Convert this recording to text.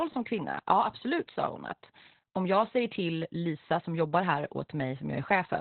som kvinna? Ja, absolut, sa hon. att om jag säger till Lisa som jobbar här åt mig som jag är chef